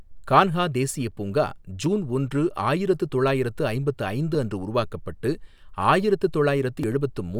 கான்ஹா தேசியப் பூங்கா ஜூன் ஒன்று, ஆயிரத்து தொள்ளாயிரத்து ஐம்பத்து ஐந்து அன்று உருவாக்கப்பட்டு ஆயிரத்து தொள்ளாயிரத்து எழுபத்து